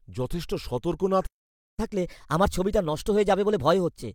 যথেষ্ট সতর্ক না থাকলে আমার ছবিটা নষ্ট হয়ে যাবে বলে ভয় হচ্ছে।